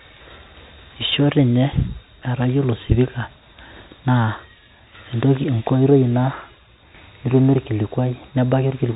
eishoo ninye naa kayiolo osipika naa entoki enkoitoi ina nitumie ilkilikuai nebaki ilkilikuai